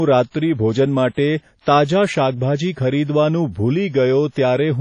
રાત્રિભોજન માટે તાજા શાકભાજી ખરીદવાનું ભૂલી ગયો ત્યારે